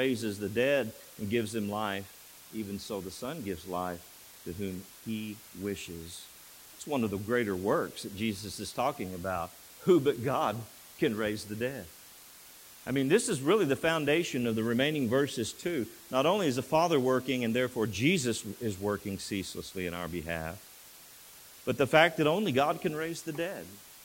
raises the dead and gives them life, even so the Son gives life to whom he wishes. That's one of the greater works that Jesus is talking about who but God can raise the dead? I mean, this is really the foundation of the remaining verses, too. Not only is the Father working, and therefore Jesus is working ceaselessly in our behalf, but the fact that only God can raise the dead.